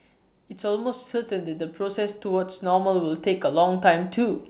it's almost certain that the process towards normal will take A long time too